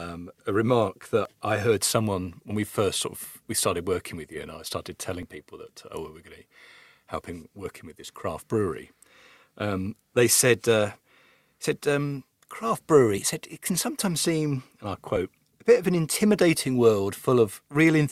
um, a, remark that I heard someone when we first sort of we started working with you, and I started telling people that oh, we're going to helping working with this craft brewery. Um, they said uh, said um, craft brewery said it can sometimes seem, and I quote, a bit of an intimidating world full of real